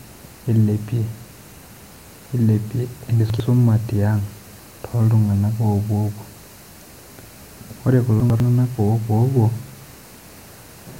ilepie eilepie tenkisuma tiang tooiltung'anak oopuo puo, ore kulo tung'anak opuo puo